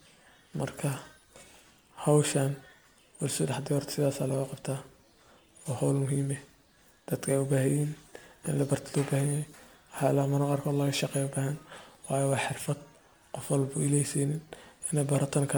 Marka hawshan bulshada dhexdeeda sidaas ayaa looga qabtaa. Waa hawl muhiim ah oo dadka u baahan yihiin in la barto. Loobaahanyahay waxyaalaha mararka qaar laga shaqeeyo, u baahan waayo waa xirfad qof walba Ilaahay ma siin, in la baratana